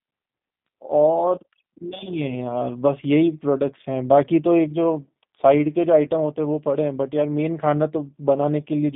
और नहीं है यार बस यही प्रोडक्ट्स हैं बाकी तो एक जो साइड के जो आइटम होते हैं वो पड़े हैं बट यार मेन खाना तो बनाने के लिए